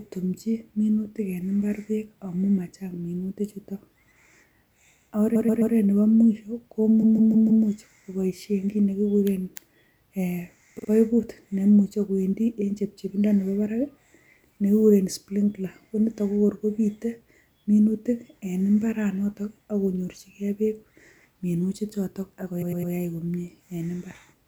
kobagotumchi minutik en mbar beek amun machang minutichuton. Oret nebo mwisho komuch koboishen kit nekikuren baibut neimuche kowendi en chepchebindo nemi barak nekikuren sprinkler. Konito kogorkobite minutik en mbaranoto ak konyorjige beek minutichoto ak koyai komye en mbar.